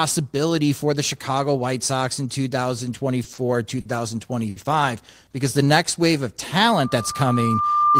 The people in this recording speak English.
possibility for the Chicago White Sox in 2024, 2025, because the next wave of talent that's coming is still